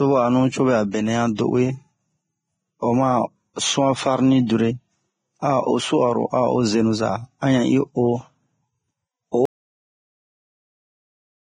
wahanu co bɛ a benɛ a do uwe o ma suwan farni dure a o suharo a o senu za a yan ni o